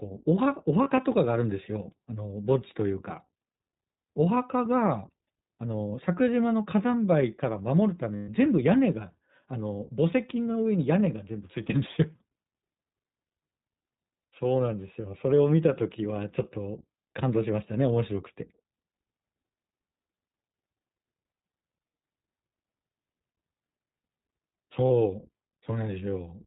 こう、おは、お墓とかがあるんですよ。あの、墓地というか。お墓が、あの、桜島の火山灰から守るため全部屋根が、あの、墓石の上に屋根が全部ついてるんですよ。そうなんですよ。それを見た時は、ちょっと感動しましたね。面白くて。そう。そうなんですよ。